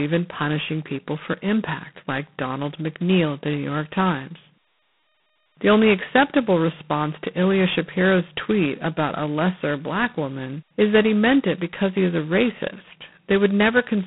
in punishing people for impact, like Donald McNeil, the New York Times. The only acceptable response to Ilya Shapiro's tweet about a lesser black woman is that he meant it because he is a racist. They would never consider